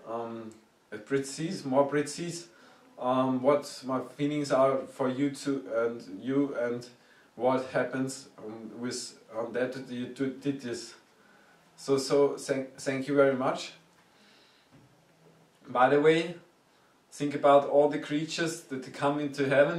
um, precise, more precise, um, what my feelings are for you two and you and what happens um, with um, that you two did this. So so thank thank you very much. By the way, think about all the creatures that come into heaven